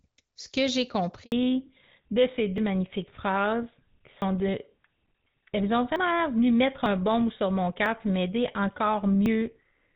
Ce que j'ai compris de ces deux magnifiques phrases, qui sont de elles ont vraiment venu mettre un baume sur mon cœur puis m'aider encore mieux